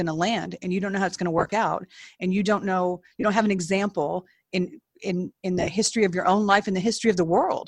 going to land and you don't know how it's going to work out and you don't know you don't have an example in in in the history of your own life in the history of the world